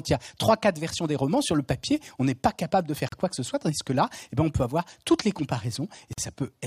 il y a 3-4 versions des romans sur le papier, on n'est pas capable de faire quoi que ce soit. Tandis que là, eh ben, on peut avoir toutes les comparaisons et ça peut